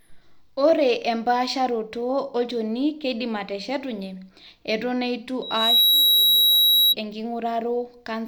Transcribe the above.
ore empaasharoto olchoni keidim aateshetunye eton eitu ashu eidipaki enking'uraro cancer